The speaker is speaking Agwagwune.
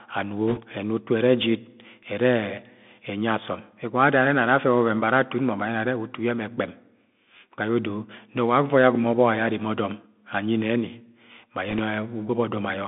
anugo utu ere eji ẹrẹ enyi asọm egọnọ yẹ adoro are no ara afe ọvevẹn bẹ ara atun mọ ma agenẹ arẹ utu ye eme ẹkpem ga yẹ odo, nọ wẹ ẹuọi yẹ agomo ọbọk ayo arreme ọdọm anyi nẹni ma ayenẹ ogop ọdom ayo